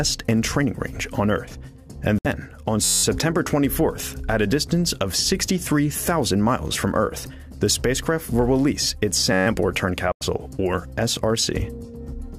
Test and Training Range on Earth, and then, on September 24th, at a distance of 63,000 miles from Earth, the spacecraft will release its Sample Return Capsule, or SRC.